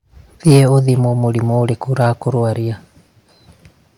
thiĩ ũthĩmwo mũrĩmũ ũrĩkũ ũrakũrũaria